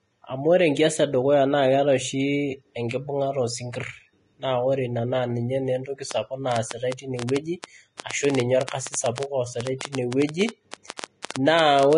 amu ore enkias e dukuya naa keetae oshi enkibung'ata oo sinkirr naa ore ina naa ninye entoki sapuk naasitae tinewueji ashu ninye orkasi sapuk oositae tinewueji. Naa